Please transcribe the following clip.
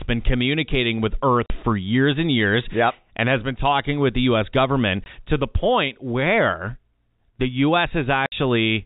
been communicating with Earth for years and years yep. and has been talking with the U.S. government to the point where the U.S. is actually